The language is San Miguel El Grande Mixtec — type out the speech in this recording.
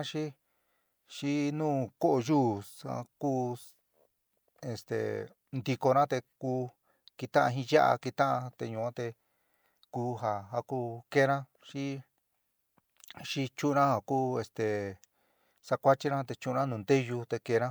xi xi nu kooyú ku este ntikona te ku keta'an jin yaa keta'an te yuan te ku ja jaku keéna xin xi chu'unna ja ku este sicuáchina te chu'una nu netyu te keénaa.